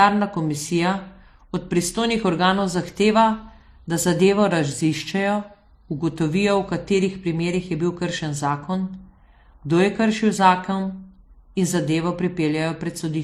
komisija od pristojnih organov zahteva, da zadevo raziščejo, ugotovijo, v katerih primerih je bil kršen zakon, kdo je kršil zakon in zadevo pripeljejo pred